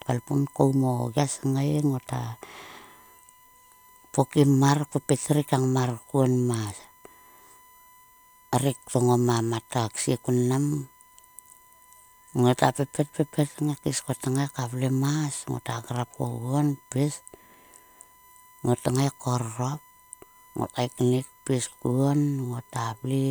kaelpun koum o ges kngai ngota, pokim mar, pepet rik ka ngmar kuon ma rek to ngoma mat a ksie kun mnam. Ngota pepet, pepet ngai kaes ko tngai ka vlemas. Ngota grap oguon kpis. Ngot ngai korrop, ngot kaeknik pis kuon. Ngota vle.